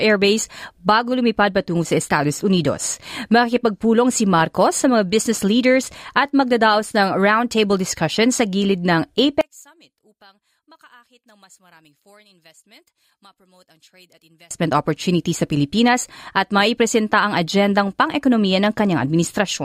Air Base bago lumipad patungo sa Estados Unidos. Makikipagpulong si Marcos sa mga business leaders at magdadaos ng roundtable discussion sa gilid ng APEC Summit upang makaakit ng mas maraming foreign investment, ma-promote ang trade at investment opportunities sa Pilipinas at maipresenta ang agendang pang-ekonomiya ng kanyang administrasyon.